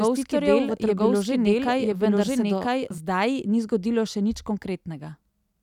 investitorjev v trgovski del je bilo že nekaj, vendar se do zdaj ni zgodilo še nič konkretnega.